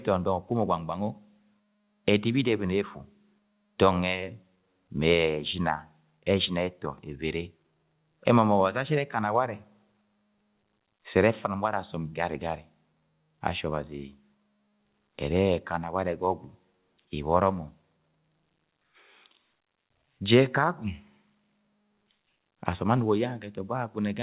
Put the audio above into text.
itọn bẹng ukpo mo ngbangbang. o ẹdip bida ẹbọm efu dọng nwẹ mẹ ẹshina, eshina ẹtọ evere ẹma ma ọbazi ashi ẹrẹ ẹkana warẹ sẹ ẹrẹ ẹfɨn warẹ asọm garigari, ashi ọbazi ẹrẹ ẹkana warẹ ga ọgwu ibọrọ mọ. Jẹ kakọng asọm bẹ anugo jangẹ ga ẹtọgbọ Agwavune